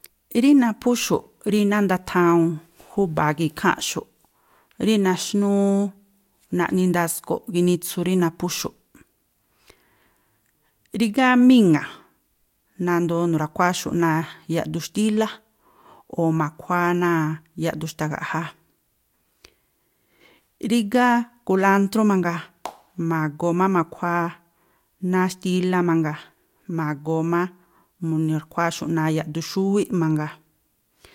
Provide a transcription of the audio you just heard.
Rí naphúxu̱ꞌ rí iná ndathawuun júba̱a gii̱ ikháa̱nꞌxu̱ꞌ, rí naxnúú naꞌni ndasko̱ꞌ ginitsu rí naphúxu̱ꞌ. Rígá míŋa̱, nandoo nu̱ra̱kuááxu̱ꞌ náa̱ yaꞌduun xtílá, o̱ ma̱khuáá náa̱ yaꞌduun xtagaꞌjáá. Rígá kulántrú mangaa, ma̱goo má ma̱khuáá náa̱ xtílá mangaa, ma̱goo má mu̱ni̱rkhuááxu̱ꞌ náa̱ yaꞌduxúwíꞌ mangaa.